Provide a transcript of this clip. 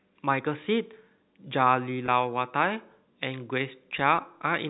Michael Seet Jah Lelawati and Grace Chia are in